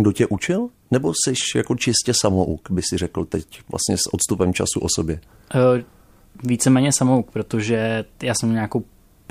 kdo tě učil? Nebo jsi jako čistě samouk, by si řekl teď vlastně s odstupem času o sobě? Uh, víceméně samouk, protože já jsem nějakou